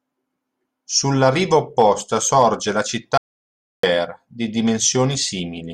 Sulla riva opposta sorge la città Beaucaire, di dimensioni simili.